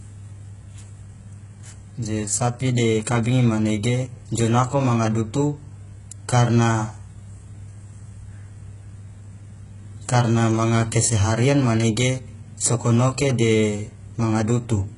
je sapi de kabingi manege jo nako manga dutu karna karna manga keseharian manege sokonoke de manga dutu